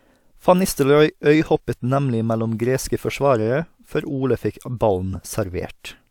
Van Nistelrooy øyhoppet nemlig mellom greske forsvarere, før Ole fikk ballen servert.